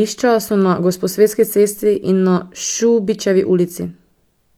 so na Gosposvetski cesti in na Šubičevi ulici.